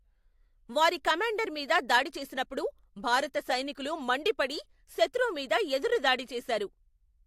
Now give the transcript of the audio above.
వారి కమాండర్ మీద దాడి చేసినప్పుడు భారత సైనికులు మండిపడి శత్రువు మీద ఎదురు దాడి చేశారు.